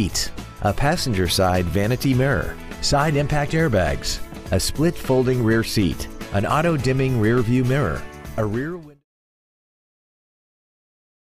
seats, a passenger side vanity mirror, side impact airbags, a split folding rear seat, an auto dimming rear view mirror, a rear window defroster, and the Homelink